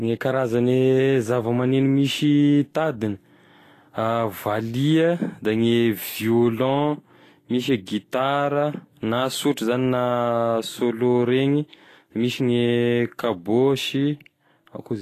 Gne karazane zavamegneno miy tadiny, valiha da gne violon, misy e gitara na sotry zany na sôlô reny, misy gne kabôsy akoa